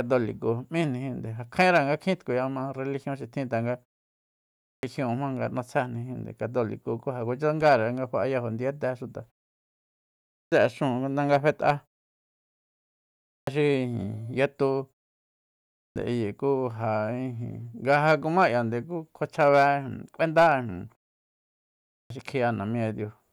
katoliko 'míjnijin ja kjaen nga kjin tkuyama religion xi tjin tanga religion jmanga natsjejnijinde katoliko ku ja kuacha ngare nga fa'ayajo ndiyate xuta tse'e xúun ndanga fet'a xi yatu ayi ku ja- ja ijin nga ja kumá k'iande ku kjua chjabe k'uenda ijin xi kjiya namíña diu